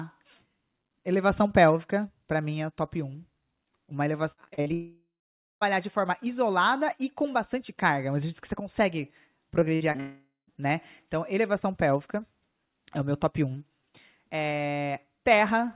Elevação pélvica, para mim, é o top 1. Uma elevação. Ele trabalhar de forma isolada e com bastante carga, mas a gente diz que você consegue progredir a uhum. né? Então, elevação pélvica é o meu top 1. É... Terra,